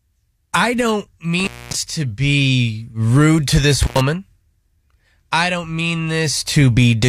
I don't mean this to be rude to this woman. I don't mean this to be